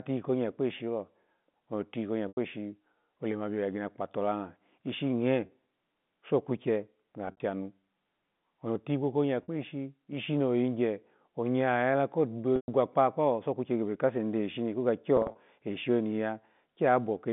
tiyi koyi onya kpeshi lo, owo ni otiyi koyi nonga kpashi olema biyo aginakpa tola, ishi nye so kwekga ga pigana, otikpo ko onya kpeshi ioshi noyigye onya kwakpa kpawa so kwikye gebe kase ni dawo eshi ni shini ona kya nuya, kyabo